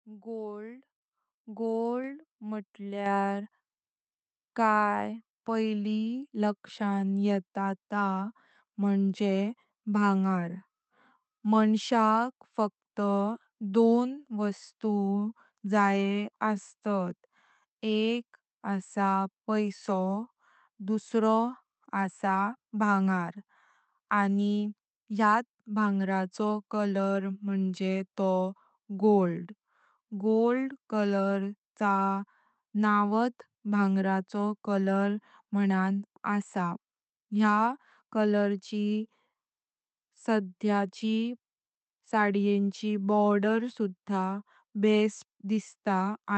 Gold, gold म्हुटला काये पैली लक्ष्यान येता ता मुणजे भंगार। मांश्याक फक्त दोन वस्तु जाय आसतात एक पैसो दुसरा भंगार अनि यात भंगाराचो कलर मुणजे तो गोल्ड। गोल्ड कलर च्या नावात भंगाराचो कलर मुणंन आस। या कलर ची साडयांची बॉर्डर सुधा बेस्ट दिसता